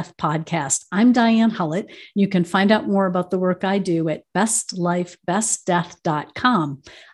Death podcast. I'm Diane Hullett. You can find out more about the work I do at bestlifebestdeath.com.